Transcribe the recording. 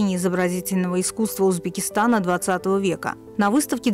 изобразительного искусства Узбекистана XX века. На выставке